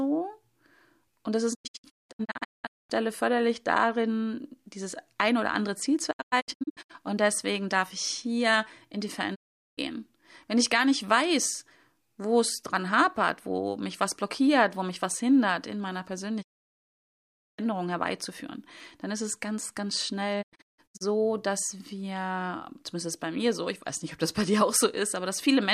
so und das ist nicht vielleicht an der einen oder anderen Stelle förderlich darin, dieses ein oder andere Ziel zu erreichen. Und deswegen darf ich hier in die Veränderungen gehen. Wenn ich gar nicht weiß, wo es dran hapert, wo mich was blockiert, wo mich was hindert in meiner Persönlichkeit, Veränderungen herbeizuführen. Dann ist es ganz, ganz schnell so, dass wir, zumindest ist bei mir so, ich weiß nicht, ob das bei dir auch so ist, aber dass viele